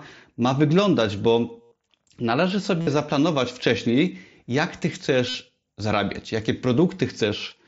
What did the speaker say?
ma wyglądać, bo należy sobie zaplanować wcześniej, jak Ty chcesz zarabiać, jakie produkty chcesz